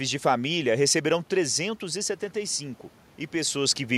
de família receberão 375 e pessoas que vivem